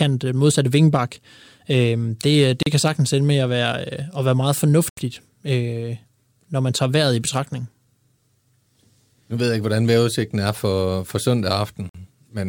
kant, den modsatte vingbak. Øh, det, øh, det kan sagtens ende med at være, øh, at være meget fornuftigt, øh, når man tager vejret i betragtning. Nu ved jeg ikke, hvordan vejrudsigten er for, for søndag aften,